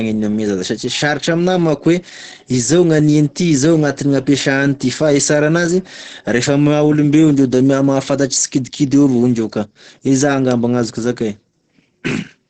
satria sarotry aminà mako oe izao gn'ania an'ity izao gn'antony ampiasà an'ity fa e sara anazy refa maha-olombe eo ndreo da miha mahafantatry sikidikidy eo avao ndreo ka, izà ngamba ny azoko zakay.